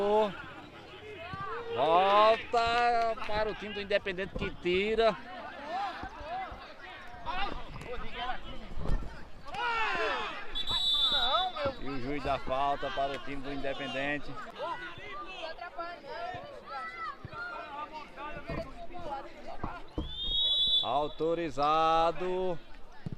Volta para o time do Independente que tira. E o juiz dá falta para o time do Independente. Autorizado.